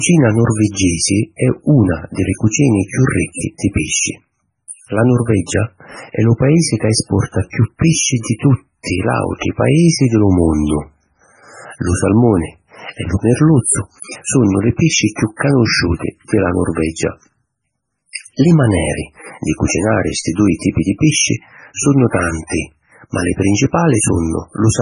cucina nurvigisi è una di li cucini chiù ricchi di pisci. La Nurvegia è lu paisi ca esporta chiù pisci di tutti l'àutri paisi di lu munnu. Lu salmuni e lu mirluzzu sunnu li pisci chiù canusciuti di la Nurvegia. Li maneri di cucinari sti dui tipi di pisci sunnu tanti ma li principali sunnu lu